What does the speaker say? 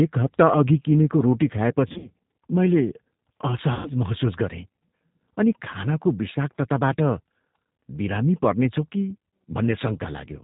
एक हप्ताअघि किनेको रोटी खाएपछि मैले असहज महसुस गरेँ अनि खानाको विषाक्तताबाट बिरामी पर्नेछु कि भन्ने शङ्का लाग्यो।